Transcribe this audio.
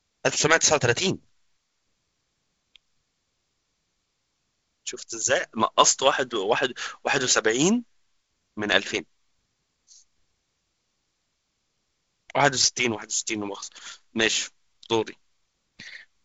1939 شفت ازاي نقصت واحد واحد 71 من 2000 61 61 لا مؤاخذة ماشي دوري